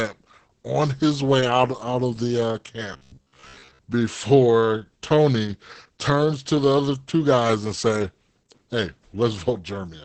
on his way out out of the uh, camp before Tony turns to the other two guys and say, "Hey, Let's vote Jeremy